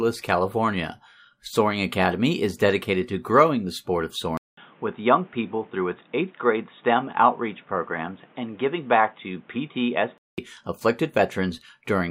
California. Soaring Academy is dedicated to growing the sport of soaring with young people through its eighth grade STEM outreach programs and giving back to PTSD afflicted veterans during